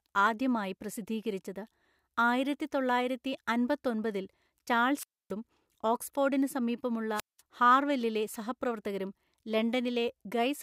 ആദ്യമായി പ്രസിദ്ധീകരിച്ചത് ആയിരത്തിതൊള്ളായിരത്തിഅന്‍പത്തൊമ്പതിൽ ചാൾസ് ഫോർഡും ഓക്‌സ്‌ഫോർഡിന് സമീപമുള്ള ഹാർവെല്ലിലെ സഹപ്രവർത്തകരും ലണ്ടനിലെ ഗയ്‌സ്